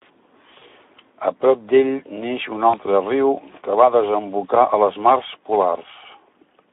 A prop d'ell neix un altre riu que va a desembocar a les mars polars.